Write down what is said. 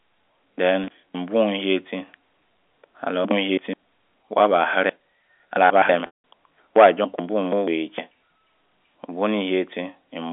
then wubon iyetsi aluwmbon iyetsiwa ba sre awabasre wubua jon kon bon wey kie wubon iyetsi